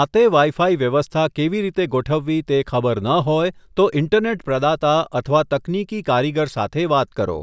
જાતે wifi વ્યવસ્થા કેવી રીતે ગોઠવવી તે ખબર ન હોય તો ઇન્ટરનેટ પ્રદાતા અથવા તકનીકી કારીગર સાથે વાત કરો.